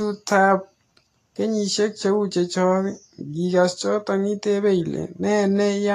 ak kenyisiek cheu Chechok, ngigass chotok itebee ilee nee nee neyaa